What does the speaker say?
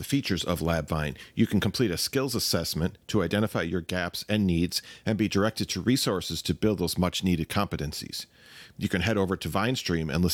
the features of LabVine. You can complete a skills assessment to identify your gaps and needs and be directed to resources to build those much needed competencies. You can head over to VineStream and listen